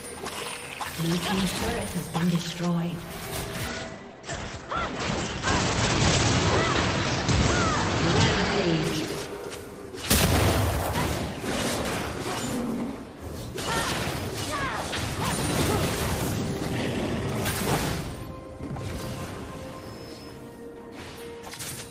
destroyed.